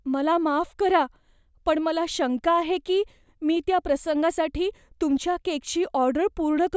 मला माफ करा, पण मला शंका आहे की मी त्या प्रसंगासाठी तुमच्या केकची ऑर्डर पूर्ण